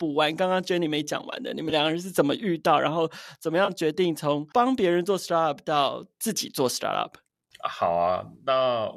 完刚刚 Jenny 没讲完的，你们两个人是怎么遇到，然后怎么样决定从帮别人做 startup 到自己做 startup？好啊，那